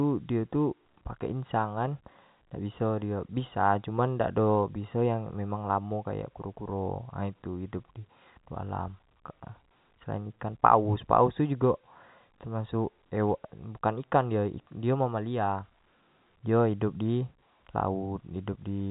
tu dio tu pake insang kan dak biso dio bisa cuman dak biso yang memang lamo kayak kuro-kuro nah kek gitu dak biso duo alam, selain ikan, paus, paus tu buka ikan, dio tu mamalia dio hidup di laut hidup di